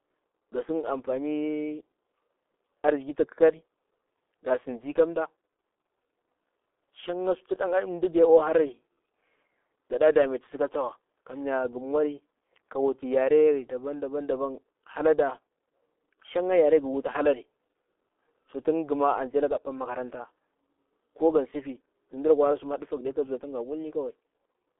gasidi anfanin arizi tu ga kukari; ga sin ndzi kam mda shanga gaɗa dame tisi kamduwa kammya thu mwari ka wuti yare yare daban daban shanga yare ghu wu ti halari, so tin ghima a ndzi laga apa makaranta ko gansifi mi mdala ma akwa hawaga suna nɗufaga deta mbziwa tinga wulni kaway